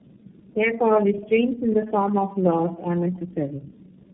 therefore restraints in the form of laws are necessary